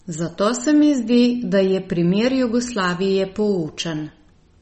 Zato se mi zdi, da je primer Jugoslavije poučen.